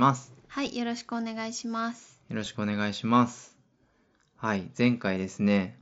ます。はい、よろしくお願いします。よろしくお願いします。はい、前回ですね、